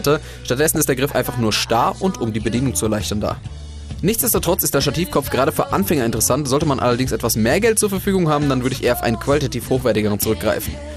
hätte, stattdessen ist der Griff einfach nur starr und um die Bedienung zu erleichtern da. Nichtsdestotrotz ist der Stativkopf gerade für Anfänger interessant, sollte man allerdings etwas mehr Geld zur Verfügung haben, dann würde ich eher auf einen qualitativ hochwertigeren zurückgreifen.